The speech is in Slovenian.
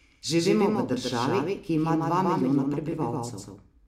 Živimo v državi, ki ima dva milijona prebivalcev.